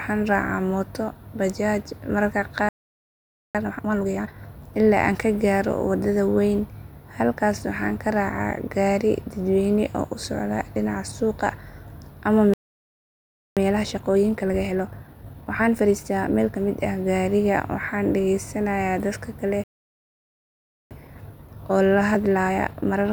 waxaan raacaa mooto bajaaj mararka qaarna waxaan lugeeyaa ilaa aan ka gaaro wadada weyn halkaas waxaan ka raacaa gaari dadweyne oo u socda dhinaca suuqa ama meelaha shaqooyinka laga helo waxaan fariistaa meel ka mid ah gaariga waxaana dhagaysanayaa dadka kale oo la hadlaya mararka